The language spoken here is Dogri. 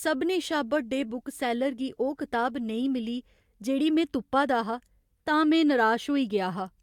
सभनें शा बड्डे बुकसैल्लर गी ओह् कताब नेईं मिली जेह्ड़ी में तुप्पा दा हा तां में निराश होई गेआ हा।